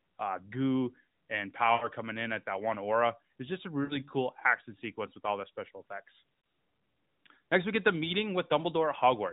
uh, goo and power coming in at that one Auror. It's just a really cool action sequence with all the special effects. Next, we get the meeting with Dumbledore at Hogwarts.